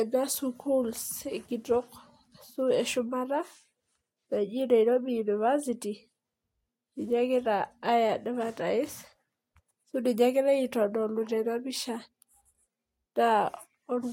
ena sukuul kitoki ashu eshumata naji Nairobi university, ninye egira ai advertise ,ashu ninye egirae aitodolu tena pisha. naa